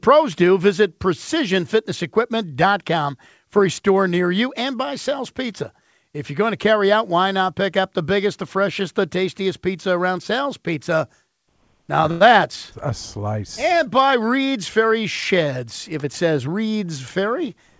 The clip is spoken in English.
pros do. Visit precisionfitnessequipment.com for a store near you and buy Sal's Pizza. If you're going to carry out, why not pick up the biggest, the freshest, the tastiest pizza around Sal's Pizza? Now that's a slice. And by Reed's Ferry Sheds. If it says Reed's Ferry,